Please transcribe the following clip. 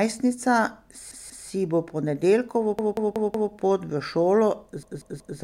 najstnica si bo ponedeljkovo pot v šolo